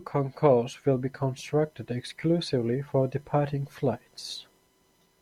concourse will be constructed exclusively for departing flights.